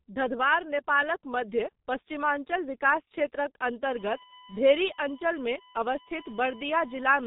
धधबार नेपालक मध्य पश्चिमाञ्चल विकास क्षेत्रक अन्तर्गत भेरी अञ्चलम अवस्थित बर्दिया जिलामे